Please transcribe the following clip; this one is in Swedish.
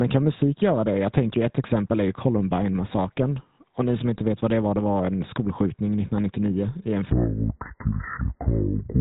Men kan musik göra det? Jag tänker ju ett exempel är ju Columbine-massakern. Och ni som inte vet vad det var, det var en skolskjutning 1999 i en förort till Chicago